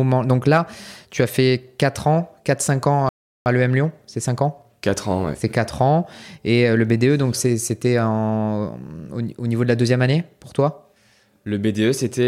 moment. Donc là, tu as fait 4 ans, 4-5 ans à l'EM Lyon C'est 5 ans 4 ans, ouais. C'est 4 ans. Et euh, le BDE, donc c'était en... au niveau de la deuxième année pour toi Le BDE, c'était